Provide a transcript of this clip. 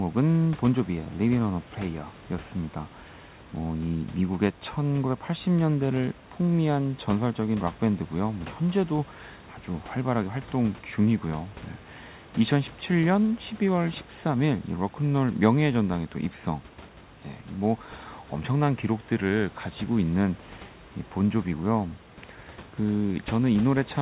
추천곡은 본조비의 Living on a Prayer였습니다. 뭐 이 미국의 1980년대를 풍미한 전설적인 락 밴드고요. 뭐 현재도 아주 활발하게 활동 중이고요. 네. 2017년 12월 13일 이 로큰롤 명예의 전당에 또 입성. 예, 뭐 엄청난 기록들을 가지고 있는 이 본조비고요. 그 저는 이 노래 참